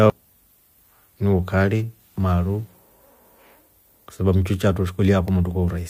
Ni ukari. maru kwa sababu ndo ncho chao twekolya kunu kwamotru kwa urahisi.